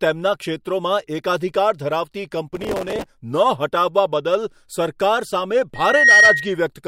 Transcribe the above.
તેમના ક્ષેત્રોમાં એકાધિકાર ધરાવતી કંપનીઓને ન હટાવવા બદલ સરકાર સામે ભારે નારાજગી વ્યક્ત